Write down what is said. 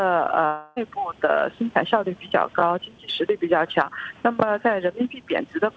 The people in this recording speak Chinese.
的呃内部的生产效率比较高、经济实力比较强，那么在人民币贬值的